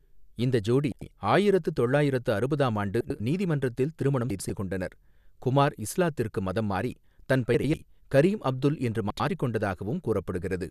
இந்த ஜோடி ஆயிரத்து தொள்ளாயிரத்து அறுபதாம் ஆண்டு நீதிமன்றத்தில் திருமணம் செய்து கொண்டனர், குமார் இஸ்லாத்திற்கு மதம் மாறி தன் பெயரை கரீம் அப்துல் என்று மாற்றிக் கொண்டதாகவும் கூறப்படுகிறது.